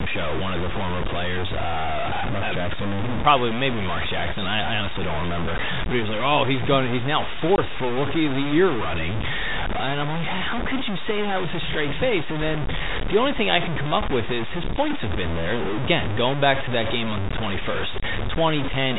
show, one of the former players, uh, Mark I, Jackson, maybe probably maybe Mark Jackson. I, I honestly don't remember, but he was like, oh, he's going, he's now fourth for rookie of the year running, and I'm like, how could you say that with a straight face? And then the only thing I can come up with is his points have been there. Again, going back to that game on the 21st 20, 10,